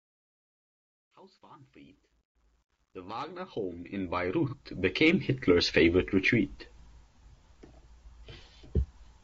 "Haus Wahnfried", the Wagner home in Bayreuth, became Hitler's favorite retreat.